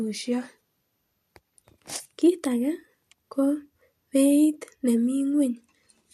kochusio kit age ko beit ne mi ng'uany